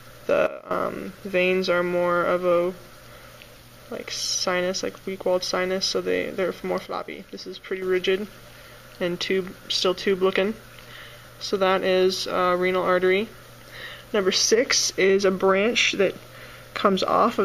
the um, veins are more of a like sinus, like weak-walled sinus, so they they're more floppy. This is pretty rigid and tube still tube looking. So that is uh, renal artery. Number six is a branch that comes off of